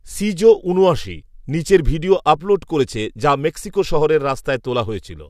শিজো ঊনআশি নীচের video upload করেছে যা মেক্সিকো শহরের রাস্তায় তোলা হয়েছিল